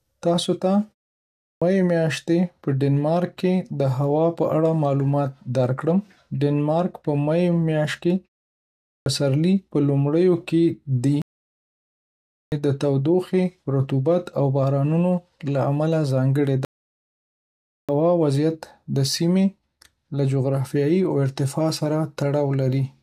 تاسو ته می میاشتې په ډنمارک کې د هوا په اړه معلومات درکړم. ډنمارک په می میاشت کې پسرلي په لومړیو کې دی، د تودوخې، رطوبت، او بارانونو له امله ځانګړې هوا وضعیت د سیمې له جغرافیې او ارتفاع سره تړاو لري.